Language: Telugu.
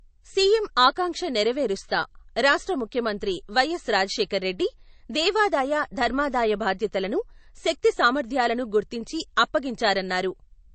సిఎం ఆకాంక్ష నెరవేరుస్తా, రాష్ట్ర ముఖ్యమంత్రి వై.ఎస్.రాజశేఖరరెడ్డి, దేవాదాయ ధర్మాదాయ బాధ్యతలను, శక్తి సామర్థ్యాలను గుర్తించి అప్పగించారన్నారు.